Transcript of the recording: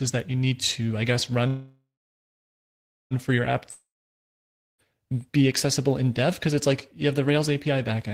that you need to, I guess, run for your app be accessible in dev. Because it's like you have the Rails API backend,